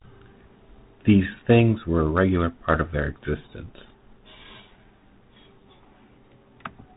These things were a regular part of their existence.